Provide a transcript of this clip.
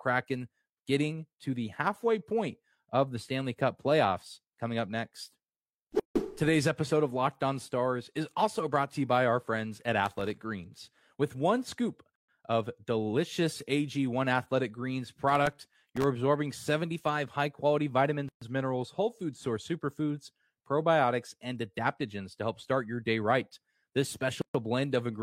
Kraken, getting to the halfway point of the Stanley Cup playoffs coming up next. Today's episode of Locked On Stars is also brought to you by our friends at Athletic Greens. With one scoop of delicious AG1 Athletic Greens product, you're absorbing 75 high quality vitamins, minerals, whole food source superfoods, probiotics, and adaptogens to help start your day right. This special blend of